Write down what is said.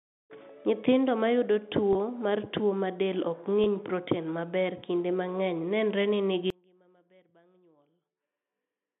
Nyithindo mayudo tuwo mar tuo ma del ok ng'inj proten maber kinde mang'eny nenre ni nigi